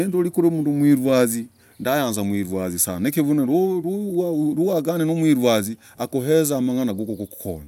ndambolah ndayanzaa mwilwazii sanah nakivun sana naugendaa vamwilwanzii sanai nikivune noanganah mamirwazii akuenzaa magandah gakukukonyah'